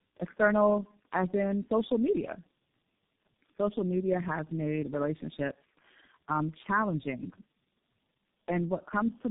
External, as in social media. Social media has made relationships um, challenging and what comes to